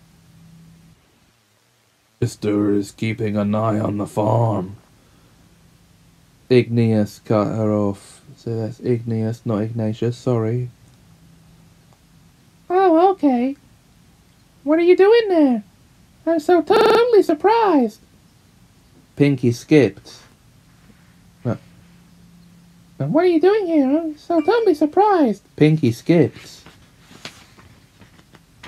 Sister is keeping an eye on the farm. Igneous cut her off so that's igneous, not igneous. sorry. Oh, okay. What are you doing there? I'm so totally surprised. Pinkie skipped. No. What are you doing here? I'm so totally surprised. Pinkie skipped.